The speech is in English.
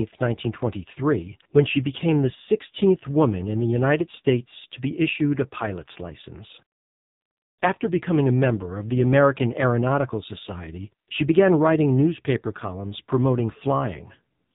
1923, when she became the 16th woman in the United States to be issued a pilot's license. After becoming a member of the American Aeronautical Society, she began writing newspaper columns promoting flying.